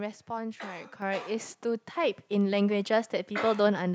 response right correct is to type in languages that people don't